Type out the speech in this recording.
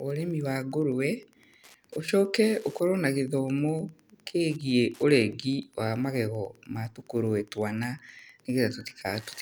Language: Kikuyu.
wa ũrĩmi wa ngũrũwe, ũcoke ũkorwo na gĩthomo kĩgiĩ ũrengi wa magego ma tũkũrũwe twana, nĩgetha tũtige